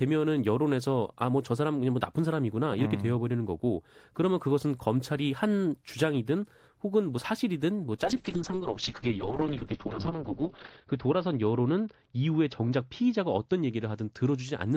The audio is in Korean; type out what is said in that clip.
되면은 여론에서 아 뭐 저 사람 그냥 뭐 나쁜 사람이구나 이렇게 음. 되어버리는 거고 그러면 그것은 검찰이 한 주장이든 혹은 뭐 사실이든 뭐 짜집기든 상관없이 그게 여론이 그렇게 돌아서는 음. 거고 그 돌아선 여론은 이후에 정작 피의자가 어떤 얘기를 하든 들어주지